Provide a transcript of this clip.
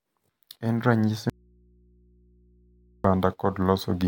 En ranyisi oganda kod loso